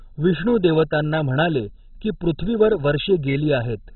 विष्णू देवतांना म्हणाले की पृथ्वीवर वर्षे गेली आहेत.